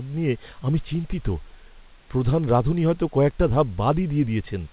নিয়ে আমি চিন্তিত। প্রধান রাঁধুনি হয়তো কয়েকটা ধাপ বাদই দিয়ে দিয়েছেন।